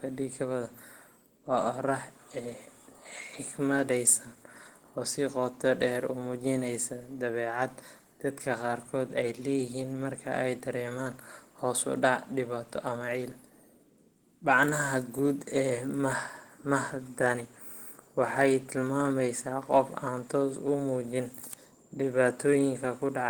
dhig kawada" waa oraah xikmadaysan oo si qotodheer u muujinaysa dabeecad dadka qaarkood ay leeyihiin marka ay dareemaan hoos u dhac, dhibaato ama ciil. Macnaha guud ee maahmaahdani waxay tilmaamaysaa qof aan toos u muujin dhibaatooyinka ku dhacay,